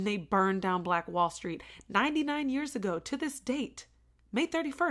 they burned down Black Wall Street 99 years ago to this date. May 31st